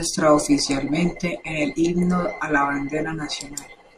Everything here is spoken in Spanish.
extraoficialmente en el Himno a la Bandera Nacional.